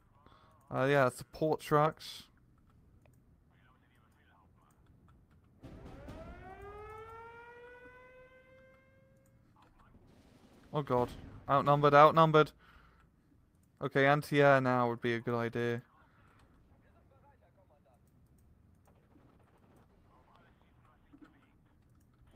Uh, yeah, support trucks. Oh god. Outnumbered, outnumbered. Okay, anti-air now would be a good idea.